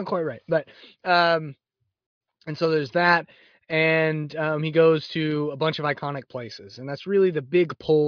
quite right. But um, and so there's that. And um, he goes to a bunch of iconic places, and that's really the big pulls